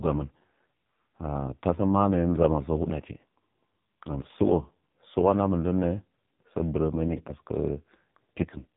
Tasə maa nə’ə nza masə’ə huɗachi ndama suwana mɨndən nə’ə sə bɨrəmə nii a